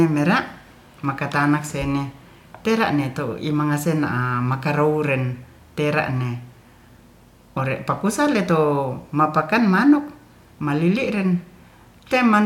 wera makatanak sengge ter'netu imanggasen na'a makarowuren tera'ne ore pakusa leto mapaken manuk malili ren kemanuk